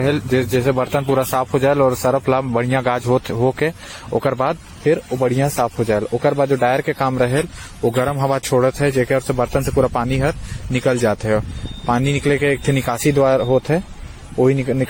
गरम हवा छोड़ते।